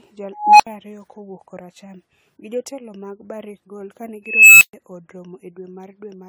jal ariyo kowuok koracham, gi jotelo mag Barrick Gold kane e Od Romo e dwe mar dwe mar